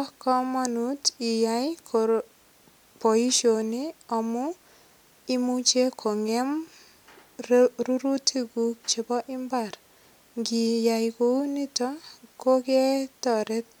komonut iyai boishoni amu imuche kongem rurutik kuk chebo imbar ngiyai kounoto koketoret